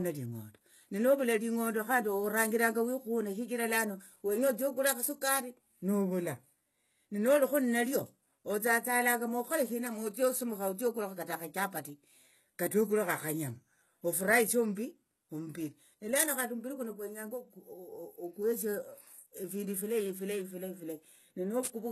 neling'ondo novula ling'ondo khandi oranjiranga wikhune shichira lano wenyo otsie okule akhasukari novula ninolikho nalio otsatsalanga mokhola shina otsia osumukha okulakho kata akhachapati kata okulekho akhanyama ofurahisie omumbi omumbiri ni lano khandi omumbiri kuno kwenyanga okuhesie efindu efileyi efilayi efilayi nonokukesia